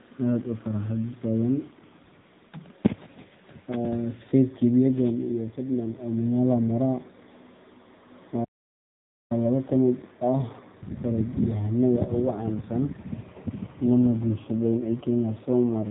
badan. Faith Kipyegon iyo Ferdinand Omanyala Moraa waa laba ka mid ah orodyahanada ugu caansan uguna guusha badan ee Kenya soo